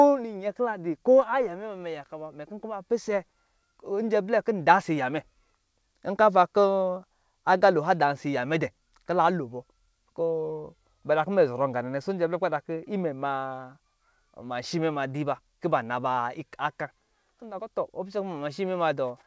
ko aya mɛ ba mɛ yaka ba mɛ kɔ nkɔ ba plsɛ njɛ blɛ kɔ nda asi aya mɛ kɔ ijɛ blɛ bɔ ta kɔ imɛ ma mashi mɛ madi ba ki ba naba aka kɔ mɛ ta kɔ tɔ kɔ nma mashi mɛ ma dɔ